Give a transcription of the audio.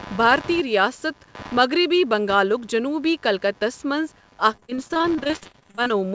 بھارتی رِیاسَت مغربی بنٛگالُک جنوٗبی کلکتَس منٛز اکھ اِنسان دٔسۍ بنٛیوٚومُت